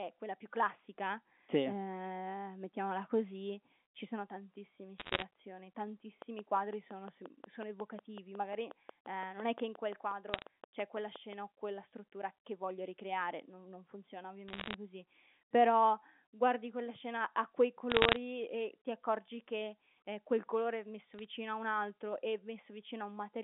è quella più classica, sì. eh, mettiamola così, ci sono tantissime ispirazioni, tantissimi quadri sono, sono evocativi, magari eh, non è che in quel quadro c'è quella scena o quella struttura che voglio ricreare, non, non, funziona ovviamente così, però guardi quella scena a quei colori e ti accorgi che eh, quel colore messo vicino a un altro e messo vicino a un